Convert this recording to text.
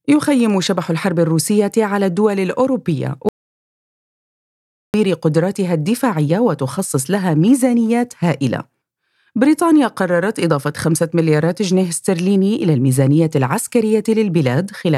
يخيم شبح الحرب الروسية على الدول الأوروبية تطوير قدراتها الدفاعية وتخصص لها ميزانيات هائلة. بريطانيا قررت إضافة خمسة مليارات جنيه استرليني إلى الميزانية العسكرية للبلاد خلال